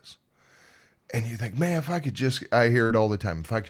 And you think, man, if I could just, I hear it all the time, if I could